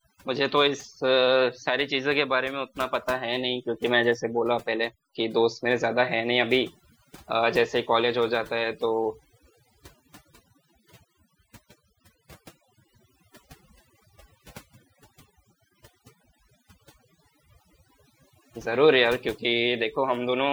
मुझे तो इस आ, सारी चीज़ों के बारे में उतना पता है नहीं क्योंकि मैं जैसे बोला पहले कि दोस्त मेरे ज़्यादा है नहीं अभी आ, जैसे कॉलेज हो जाता है तो ज़रूर यार क्योंकि देखो हम दोनों